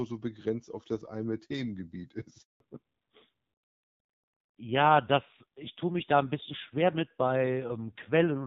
so begrenzt auf das eine Themengebiet ist. Ja, das ich tue mich da ein bisschen schwer mit bei, ähm, Quellen